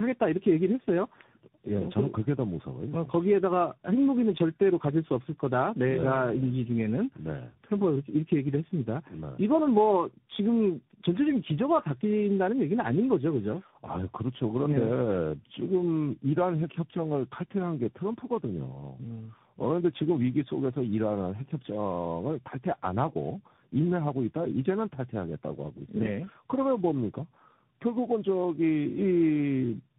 하겠다 이렇게 얘기를 했어요. 예, 어, 저는 그 그게 더 무서워요. 어, 사실. 거기에다가 핵무기는 절대로 가질 수 없을 거다. 내가 네, 임기 네. 중에는 네. 트럼프가 이렇게, 이렇게 얘기를 했습니다. 네. 이거는 뭐 지금 전체적인 기조가 바뀐다는 얘기는 아닌 거죠, 그죠? 아, 그렇죠. 그런데 네. 지금 이란 핵 협정을 탈퇴한 게 트럼프거든요. 음. 어, 근데 지금 위기 속에서 이란은 핵협정을 탈퇴 안 하고 인내하고 있다. 이제는 탈퇴하겠다고 하고 있어요. 그러면 뭡니까? 결국은 저기 이